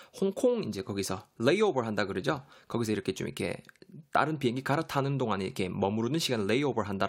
홍콩 이제 거기서 레이오버 한다 그러죠? 거기서 이렇게 좀 이렇게 다른 비행기 갈아타는 동안에 이렇게 머무르는 시간을 레이오버 한다라고